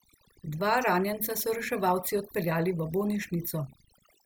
Dva ranjenca so reševalci odpeljali v bolnišnico.